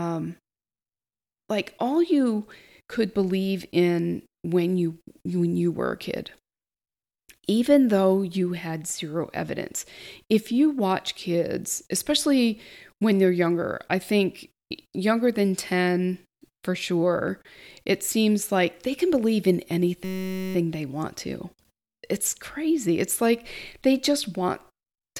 um, like all you could believe in when you when you were a kid even though you had zero evidence. If you watch kids, especially when they're younger, I think younger than 10, for sure. It seems like they can believe in anything they want to. It's crazy. It's like they just want to